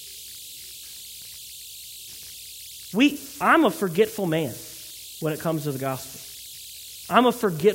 We, I'm a forgetful man when it comes to the gospel. I'm a forgetful